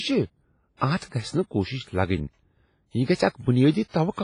اتھ گژھ نہٕ کوشش لگٕنۍ۔ یہٕ گژھہٕ اکھ بنیٲدی توقع